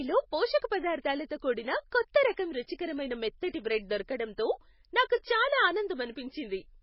పోషక పదార్ధాలతో కూడిన కొత్త రకం రుచికరమైన మొత్తటి బ్రెడ్ దొరకడంతో నాకు చాలా ఆనందమనిపించింది.